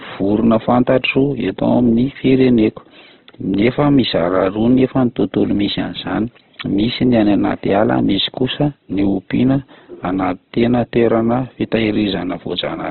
vorona fantatro eto amin'ny fireneko nefa mizara roa nefa ny tontolo misy an'izany misy ny any anaty ala, misy kosa ny ompiana anaty tena toerana fitahirizana voajanahary